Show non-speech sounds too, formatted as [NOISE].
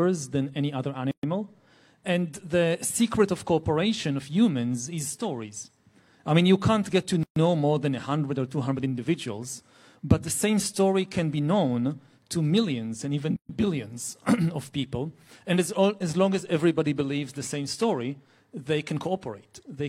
numbers than any other animal. And the secret of cooperation of humans is stories. I mean, you can't get to know more than 100 or 200 individuals, but the same story can be known to millions and even billions [CLEARS THROAT] of people. And as, all, as long as everybody believes the same story, they can cooperate. They